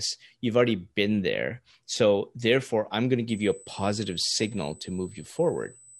you've already been there. So, therefore, I'm going to give you a positive signal to move you forward.